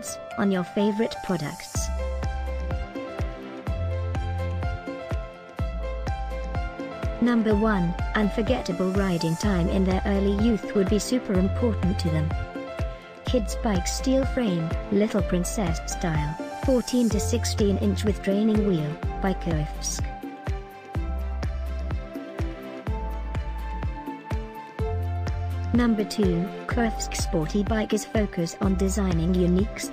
on your favorite products. Number 1, unforgettable riding time in their early youth would be super important to them. Kids Bike Steel Frame, Little Princess Style, 14 to 16 inch with training wheel, by COEWSKE. Number 2, COEWSKE Sporty Bikers focus on designing unique